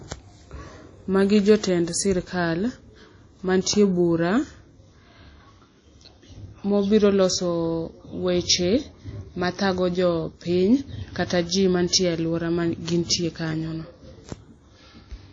Magi jotend sirkal ma nitie e bura, mobiro loso weche ma thago jopiny kata ji manitie e aluorano ma gin tie kanyono.